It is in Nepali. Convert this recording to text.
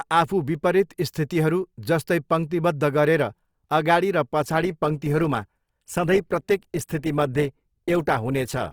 आफू विपरीत स्थितिहरू, जस्तै पङ्क्तिबद्ध गरेर, अगाडि र पछाडि पङ्क्तिहरूमा सधैँ प्रत्येक स्थितिमध्ये एउटा हुनेछ।